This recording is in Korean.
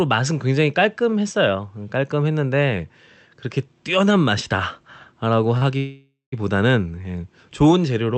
맛은 굉장히 깔끔했어요 깔끔했는데 그렇게 뛰어난 맛이다라고 하기보다는 예, 좋은 재료로